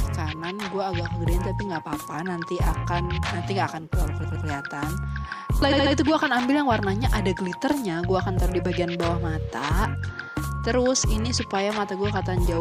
kanan gue agak kegedean tapi nggak apa-apa nanti akan nanti nggak akan keluar kelihatan setelah itu gue akan ambil yang warnanya ada glitternya gue akan taruh di bagian bawah mata terus ini supaya mata gue kelihatan jauh